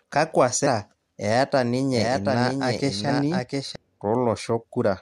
kakwa sera eeta ninye ina akeshani toloshok kura